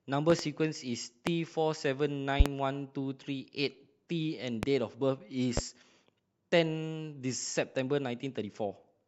number sequence is T four seven nine one two three eight T and date of birth is ten September nineteen thirty four